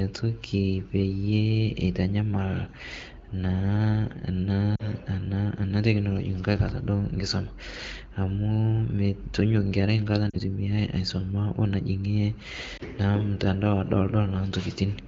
toki peyiee eitanyamal naa ina technology naa inkisuma amuu metonyok enkerai enkata naisuma oo enajing'ie naa ormutantao adol naa intokiting'